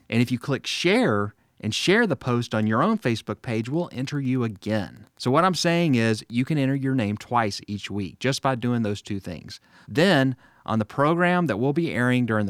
And if you click share and share the post on your own Facebook page, we'll enter you again. So, what I'm saying is you can enter your name twice each week just by doing those two things. Then, on the program that we'll be airing during the